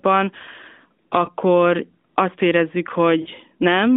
akkor azt érezzük, hogy nem,